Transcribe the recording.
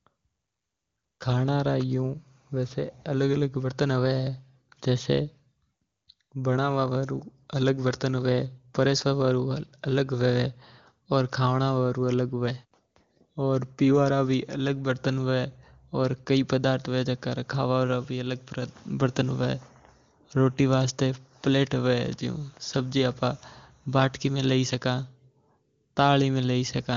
खाना रे अलग-अलग बर्तन हवे जैसे बनवा हारू अलग बर्तन हवे खावा हारू अलग बर्तन हवे और परोसवा हारू अलग हवे। और पीवा हारू अलग बर्तन हवे और खानवा रा काई अलग बर्तन हवे। जैसे की रोटी हारू प्लेट हवे समझी हारू वाटकी हवे पानी